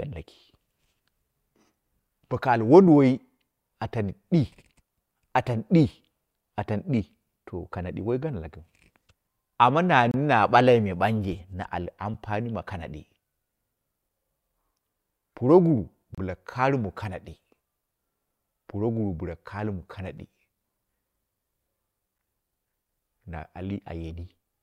gan luki, bo ku al waini wai atan ɗi a tani ɗii, a tani ɗii to kanadi wai gana lakiu, amma nani na bulen me banje na al ampani ma kanadi proguru bɨlu karimu kanadi, proguru bɨla karimu kanadi, na ali a yeni